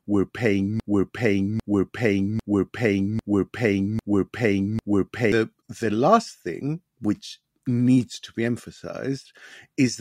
the the last thing, which needs to be emphasized is